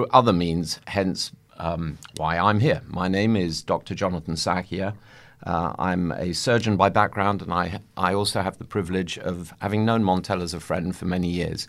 other means, hence um, why I'm here. My name is Dr. Jonathan Sackier. Uh, I'm a surgeon by background, and I, I also have the privilege of having known Montel as a friend for many years.